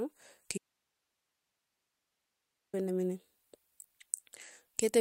lakwet ne mining, ketepi